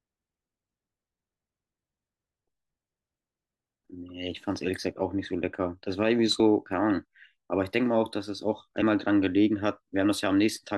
Nee, ich fand es ehrlich gesagt auch nicht so lecker. Das war irgendwie so, keine Ahnung. Aber ich denke mal auch, dass es auch einmal dran gelegen hat. Wir haben das ja am nächsten Tag